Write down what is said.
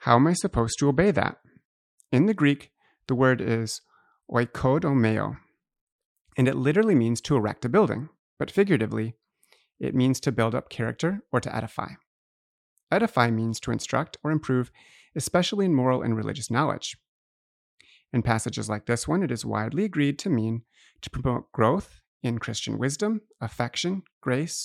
How am I supposed to obey that? In the Greek, the word is oikodomeo, and it literally means to erect a building, but figuratively, it means to build up character or to edify. Edify means to instruct or improve, especially in moral and religious knowledge. In passages like this one, it is widely agreed to mean to promote growth in Christian wisdom, affection, grace,